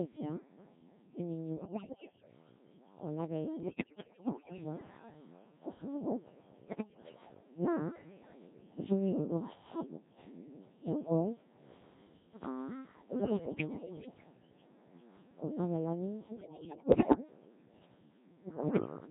tiang eninyiang'unyieki kuna kilani emutumba tosupuko naa etumieki olduka sapuk le ngong uh, wore enaikunakini kuna kilani enkinyiang'ata naa